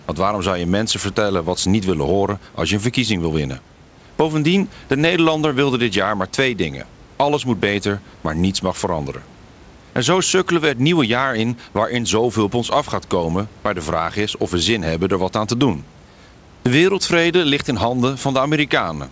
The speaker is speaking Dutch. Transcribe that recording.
Want waarom zou je mensen vertellen wat ze niet willen horen als je een verkiezing wil winnen? Bovendien, de Nederlander wilde dit jaar maar twee dingen. Alles moet beter, maar niets mag veranderen. En zo sukkelen we het nieuwe jaar in waarin zoveel op ons af gaat komen, maar de vraag is of we zin hebben er wat aan te doen. De wereldvrede ligt in handen van de Amerikanen